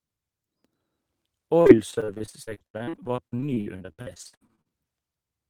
Oil service-sektoren var på ny under press.